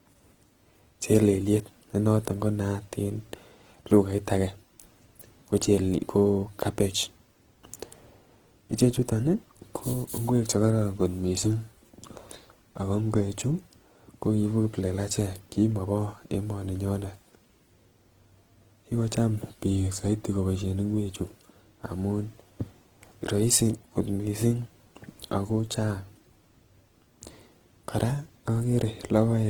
chelelyet ne noton konaat en lughait ake ko chelel cabbage ichechuton nii ko ingwek chekororon kot missing ako ingwek chuu ko kiibu kiplelachek komobo emoninyonet kikocham bik soiti koboishen ingwek chuu amun roisi kot missing ako Chang. Koraa okere lokoek